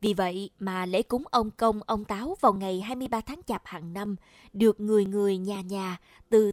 Vì vậy mà lễ cúng ông Công ông Táo vào ngày 23 tháng Chạp hàng năm được người người nhà nhà từ